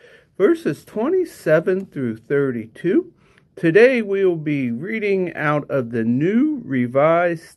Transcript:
verses 27 through 32. Today we will be reading out of the New Revised